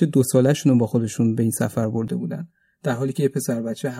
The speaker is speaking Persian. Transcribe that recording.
دو سالشون رو با خودشون به این سفر برده بودن در حالی که یه پسر بچه